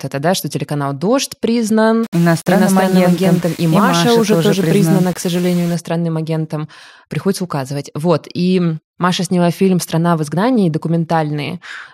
это, да, что телеканал «Дождь» признан иностранным, иностранным агентом, агентом и, и Маша, Маша уже тоже, признана, к сожалению, иностранным агентом. Приходится указывать. Вот, и Маша сняла фильм «Страна в изгнании» документальный